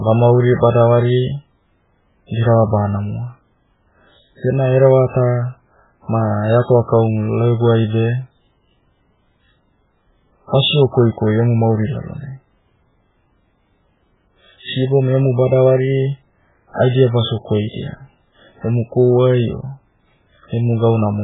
bamauri badavari, dirava baha namoa. Iena hereva ta, ma eatoa kaum lauguai beh, basio koikoi emu mauri lalonai. Sibom emu badavari, haidia baso koidia. Emu kohuai o, emu gau